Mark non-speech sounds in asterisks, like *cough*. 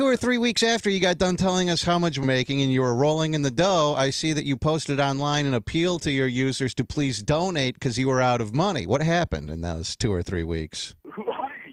or three weeks after you got done telling us how much making and you were rolling in the dough, I see that you posted online an appeal to your users to please donate because you were out of money. What happened in those two or three weeks? *laughs* you